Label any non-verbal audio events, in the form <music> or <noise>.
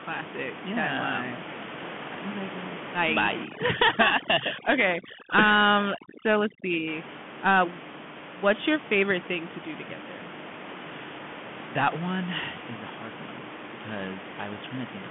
classic yeah. Girl, bye. Okay, girl, bye. Bye. <laughs> okay. Um. So let's see. Uh, what's your favorite thing to do together? That one is a hard one because I was trying to think